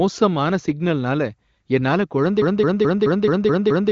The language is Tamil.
மோசமான சிக்னல்னால என்னால குழந்தைகளோட முடியல.